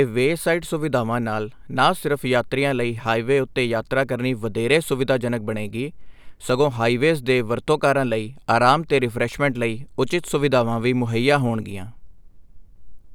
Wayside ਸੁਵਿਧਾਵਾਂ ਨਾਲ ਨਾ ਸਿਰਫ਼ ਯਾਤਰੀਆਂ ਲਈ ਹਾਈਵੇਅ ਉੱਤੇ ਯਾਤਰਾ ਕਰਨੀ ਵਧੇਰੇ ਸੁਵਿਧਾਜਨਕ ਬਣੇਗੀ, ਸਗੋਂ ਹਾਈਵੇਅਜ਼ ਦੇ ਵਰਤੋਂਕਾਰਾਂ ਲਈ ਆਰਾਮ ਤੇ ਰਿਫ਼੍ਰੈਸ਼ਮੈਂਟ ਲਈ ਉਚਿਤ ਸੁਵਿਧਾਵਾਂ ਵੀ ਮੁਹੱਈਆ ਹੋਣਗੀਆਂ।